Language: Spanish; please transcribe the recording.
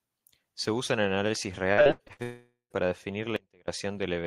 Se usa en el análisis real, especialmente para definir la integración de